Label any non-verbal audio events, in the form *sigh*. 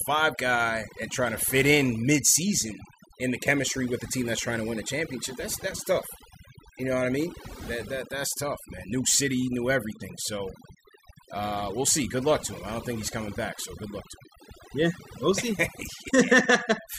five guy and trying to fit in mid-season in the chemistry with the team that's trying to win a championship. That's that's tough. You know what I mean? That that that's tough, man. New city, new everything. So uh, we'll see. Good luck to him. I don't think he's coming back. So good luck to him. Yeah, we'll see. *laughs* *laughs*